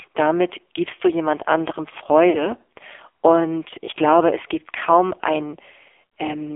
Damit gibst du jemand anderem Freude und ich glaube, es gibt kaum ein ähm,